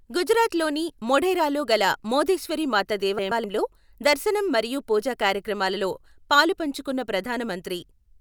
గుజరాత్ లోని మొఢేరాలో గల మొధేశ్వరి మాత దేవాలయంలో దర్శనం మరియు పూజా కార్యక్రమాల లో పాలుపంచుకొన్న ప్రధాన మంత్రి.